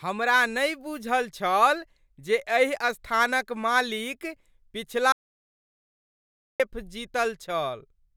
हमरा नहि बूझल छल जे एहि स्थानक मालिक पिछ्ला जीतल छल।